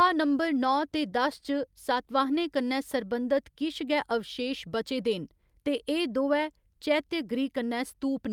number नौ ते दस च सातवाहनें कन्नै सरबंधत किश गै अवशेश बचे दे न ते एह्‌‌ दोऐ चैत्य गृह कन्नै स्तूप